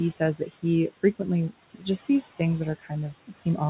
says that he frequently just sees things that are kind of seem